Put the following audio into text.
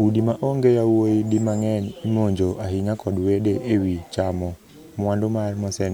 Udi ma onge yawuoyi di mang'eny imonjo ahinya kod wede e wii chamo mwandu mar mosenindo.